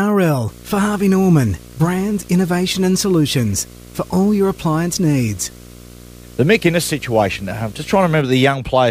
NRL for Harvey Norman, brands, innovation and solutions for all your appliance needs. The Mick Ennis situation, uh, I'm just trying to remember the young player